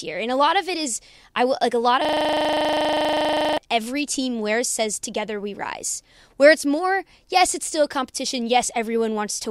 year and a lot of it is i will like a lot every team wears says together we rise where it's more, yes, it's still a competition. Yes, everyone wants to